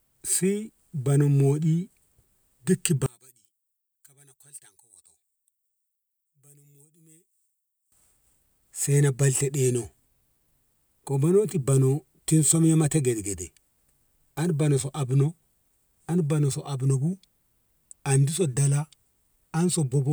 Si banan moɗi dik ki babaɗi kaba na kwaltan woto banan moɗi me se na balte ɗeno ko banati bano tin som ye mate gyargede anbano su abno an bano su abno bu andi sob dala an sobbobo